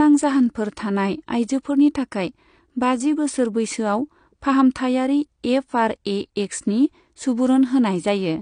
जाहोनफोर थानाय आइजोफोरनि थाखाय बाजि बोसोर बैसोआव फाहामथायारि एफ आर ए एक्सनि सुबुरुन होनाय जायो।